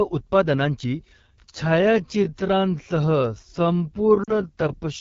उत्पादनांची छायाचित्रांसह संपूर्ण